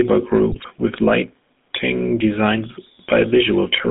Group with lighting designed by Visual Terrain.